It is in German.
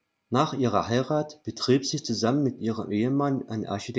Nach ihrer Heirat betrieb sie zusammen mit ihrem Ehemann ein